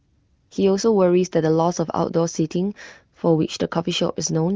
he also worries that the loss of outdoor seating for which the coffee shop is known